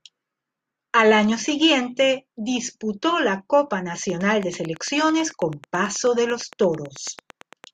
Al año siguiente disputó la Copa Nacional de Selecciones con Paso de los Toros.